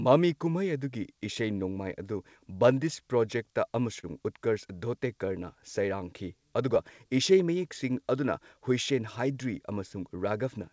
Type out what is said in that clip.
ꯃꯃꯤ ꯀꯨꯝꯍꯩ ꯑꯗꯨꯒꯤ ꯏꯁꯩ ꯅꯣꯡꯃꯥꯏ ꯑꯗꯨ ꯕꯟꯗꯤꯁ ꯄ꯭ꯔꯣꯖꯦꯛꯇ ꯑꯃꯁꯨꯡ ꯎꯠꯀꯔꯁ ꯙꯣꯇꯦꯀꯔꯅ ꯁꯩꯔꯥꯡꯈꯤ ꯑꯗꯨꯒ ꯏꯁꯩ ꯃꯌꯦꯛꯁꯤꯡ ꯑꯗꯨꯅ ꯍꯨꯁꯦꯟ ꯍꯥꯏꯗ꯭ꯔꯤ ꯑꯃꯁꯨꯡ ꯔꯥꯘꯕꯅ